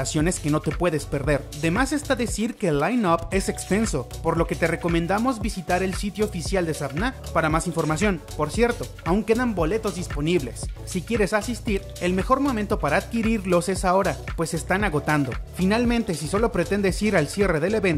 presentaciones que no te puedes perder. De más está decir que el line-up es extenso, por lo que te recomendamos visitar el sitio oficial de Sabna para más información. Por cierto, aún quedan boletos disponibles. Si quieres asistir, el mejor momento para adquirirlos es ahora, pues están agotando. Finalmente, si solo pretendes ir al cierre del evento,